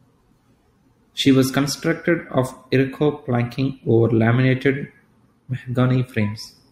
She was constructed of iroko planking over laminated mahogany frames.